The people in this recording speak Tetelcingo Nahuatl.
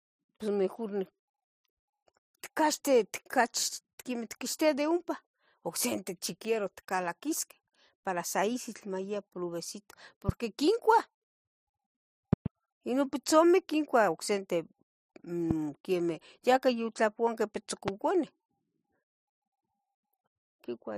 pos mejor nicaxtich quemeh itquixtia de ompa ocsente chiquero itcalaquisqueh para sa ihitl mai ipobrecito it porque quincuah inon pitzomeh quincuah ocsente umm quemeh yacayonqueh pitzococoneh quicua